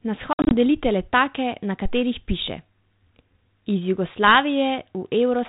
Na shodu delite letake, na katerih piše: ''Iz Jugoslavije v